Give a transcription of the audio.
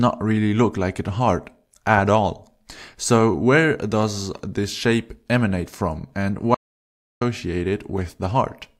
not really look like a heart at all. So, where does this shape emanate from, and why associate it with the heart?